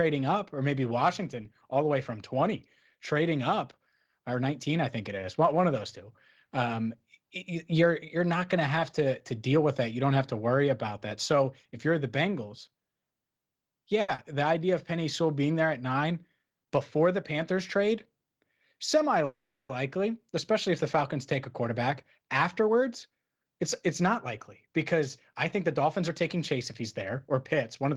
trading up, or maybe Washington all the way from 20 trading up, or 19, I think it is, one of those two. Um, you're you're not going to have to to deal with that. You don't have to worry about that. So if you're the Bengals, yeah, the idea of Penei Sewell being there at nine before the Panthers trade, semi likely, especially if the Falcons take a quarterback. Afterwards, it's it's not likely because I think the Dolphins are taking Chase if he's there or Pitts, one of